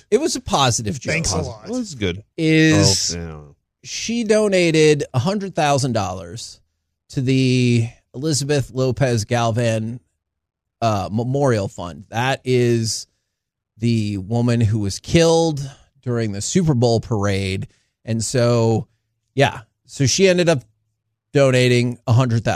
It was a positive joke. Thanks a lot. It was good. Is oh, she donated $100,000 to the Elizabeth Lopez Galvan uh, Memorial Fund. That is the woman who was killed during the Super Bowl parade. And so, yeah, so she ended up donating